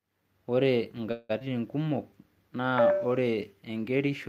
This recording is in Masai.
Ore nkatitin kumok naa ore enkerisho naiborr too mbenek oorpayek